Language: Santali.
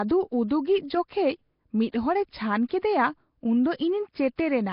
ᱩᱫᱩᱜᱤᱡ ᱡᱚᱠᱷᱮᱡ ᱢᱤᱫ ᱦᱚᱲᱮ ᱪᱷᱟᱱ ᱠᱮᱫᱮᱭᱟ ᱩᱱ ᱫᱚ ᱤᱧᱤᱧ ᱪᱮᱴᱮᱨ ᱮᱱᱟ